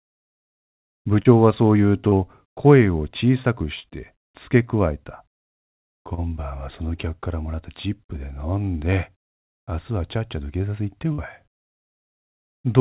部長はそう言うと声を小さくして付け加えた。今晩はその客からもらったチップで飲んで、明日はちゃっちゃと警察行ってこい。ど